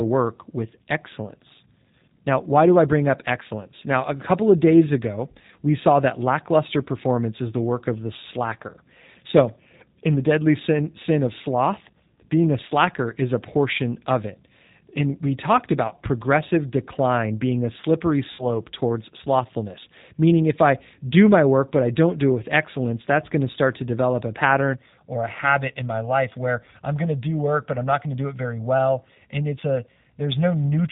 work with excellence? Now, why do I bring up excellence? Now, a couple of days ago, we saw that lackluster performance is the work of the slacker. So, in the deadly sin, sin of sloth, being a slacker is a portion of it and we talked about progressive decline being a slippery slope towards slothfulness, meaning if I do my work but I don't do it with excellence, that's going to start to develop a pattern or a habit in my life where I'm going to do work but I'm not going to do it very well and it's a there's no neutral